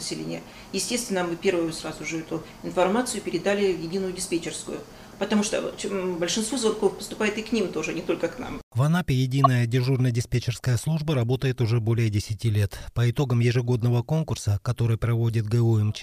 население. Естественно, мы первую сразу же эту информацию передали в единую диспетчерскую, потому что большинство звонков поступает и к ним тоже, не только к нам. В Анапе единая дежурно-диспетчерская служба работает уже более 10 лет. По итогам ежегодного конкурса, который проводит ГУ